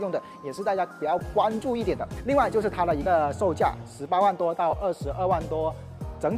用的，也是大家比较关注一点的。另外就是它的一个售价，十八万多到二十二万多。整